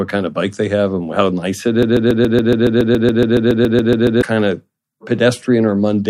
what kind of bike they have and how nice it kind of pedestrian or mundane